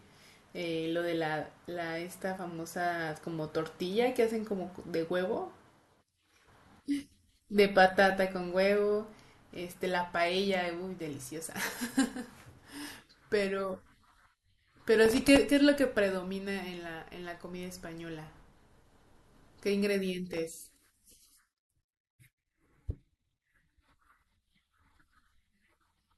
eh, lo de la, la esta famosa como tortilla que hacen como de huevo, de patata con huevo, este la paella, uy, deliciosa. Pero, pero sí, ¿qué, qué es lo que predomina en la, en la comida española? ¿Qué ingredientes?